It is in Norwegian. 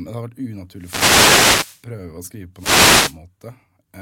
det, har vært unaturlig for meg å prøve å skrive på en annen måte. Eh,